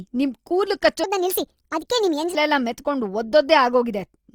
ನಿಮ್ ಕೂದ್ಲು ಕಚ್ಚೋದ್ನ ನಿಲ್ಸಿ. ಅದ್ಕೆ ನಿಮ್ ಎಂಜ್ಲೆಲ್ಲ ಮೆತ್ಕೊಂಡು ಒದ್ದೊದ್ದೆ ಆಗೋಗಿದೆ,